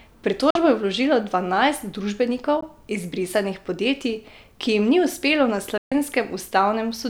Pritožbo je vložilo dvanajst družbenikov izbrisanih podjetij, ki jim ni uspelo na slovenskem ustavnem